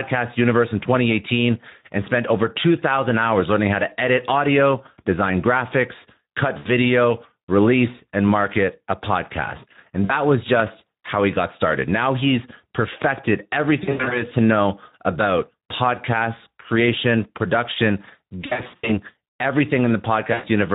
podcast universe in 2018 and spent over 2,000 hours learning how to edit audio, design graphics, cut video, release and market a podcast. And that was just how he got started. Now he's perfected everything there is to know about podcasts, creation, production, guesting, everything in the podcast universe.